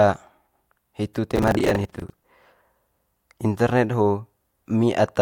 hitu toe ma di'an hitu. Internet ho emi ata